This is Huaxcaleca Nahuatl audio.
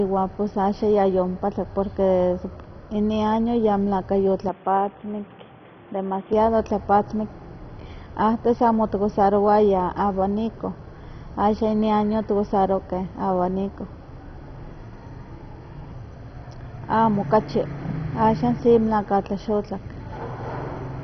iwa pues axa yayomopatlak, porque ini año ya melahka yotlapatzmik, demasiado otlapatzmik, amtes amo otikusarowayah abanico, axa inin año otikusarohkeh abanico. Amo okachi, axan sí melahka otlaxotlak.